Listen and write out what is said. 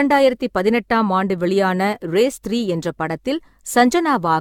இரண்டாயிரத்து பதினெட்டாம் ஆண்டு வெளியான ரேஸ் த்ரீ என்ற படத்தில் சஞ்சனாவாக